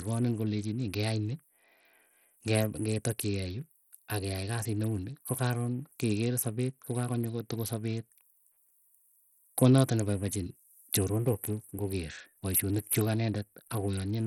kotikonin kolechin ii, ng'eyai, ng'ep ngetakchi kei yu, akeyai kasit ne uu ni, ko karon kekere sapeet kokakonyo kotokos sapet konatok ne paipachin choronok chuk ng'o keer, paishonik chuk anendet akoyanenia